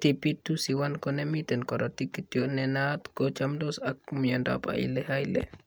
ATP2C1 ko ne miten korootiik kityo ne naat ko chamndos ak mnyandoap Hailey Hailey.